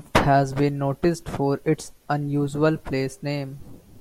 has been noted for its unusual place name.